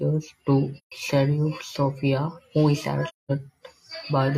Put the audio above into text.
to subdue Sophia, who is arrested by the